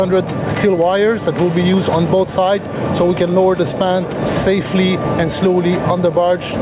300 steel wires that will be used on both sides so we can lower the span safely and slowly on the barge